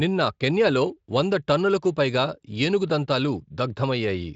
నిన్న, కెన్యాలో వంద టన్నులకు పైగా ఏనుగు దంతాలు దగ్ధమయ్యాయి.